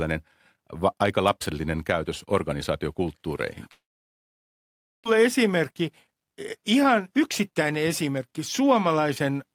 tällainen – va- aika lapsellinen käytös organisaatiokulttuureihin. mulle esimerkki, ihan yksittäinen esimerkki suomalaisen